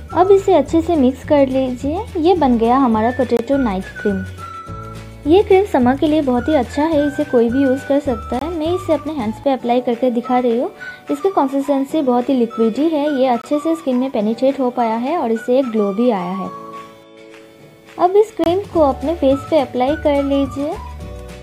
अब इसे अच्छे से मिक्स कर लीजिए ये बन गया हमारा पोटैटो नाइट क्रीम ये क्रीम समर के लिए बहुत ही अच्छा है इसे कोई भी यूज़ कर सकता है मैं इसे अपने हैंड्स पे अप्लाई करके दिखा रही हूँ इसकी कंसिस्टेंसी बहुत ही लिक्विडी है ये अच्छे से स्किन में पेनिट्रेट हो पाया है और इसे एक ग्लो भी आया है अब इस क्रीम को अपने फेस पे अप्लाई कर लीजिए